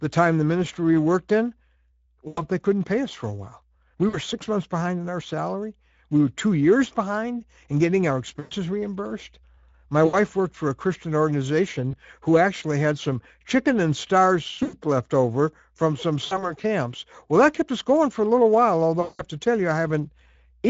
the time the ministry we worked in, they couldn't pay us for a while. We six months behind in our salary. We were two years behind in getting our expenses reimbursed. My wife worked for a Christian organization who actually had some chicken and stars soup left over from some camps. Well, that kept us going for a little while, although to tell you, I haven't